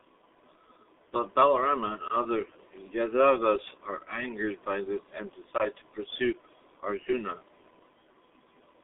But Balarama and other Yadavas are angered by this and decide to pursue Arjuna.